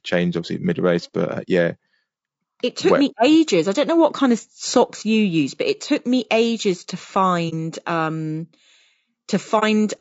change obviously mid race, but uh, yeah, it took me ages. I don't know what kind of socks you use, but it took me ages to find um, to find